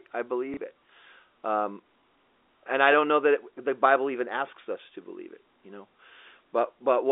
I believe it. Um, and I don't know that it, the Bible even asks us to believe it, you know. But but